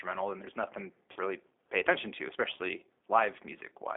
instrumental, then there's nothing to really pay attention to, especially live music wise.